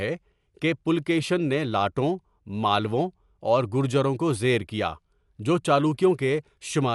ہے کہ پُلکیشن نے لاٹوں، مالَووں اور گُرجروں کو زیر کیا، جو چالوکیوں کے شمالی